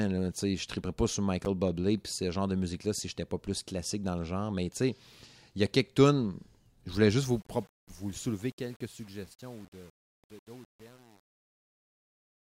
je triperais pas sur Michael Bublé puis ce genre de musique-là si j'étais pas plus classique dans le genre. Mais tu sais, il y a quelques tunes. Je voulais juste vous, vous soulever quelques suggestions ou de d'autres bands, entre guillemets, rock